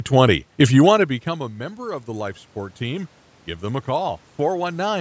2020. If you want to become a member of the life support team, give them a call 419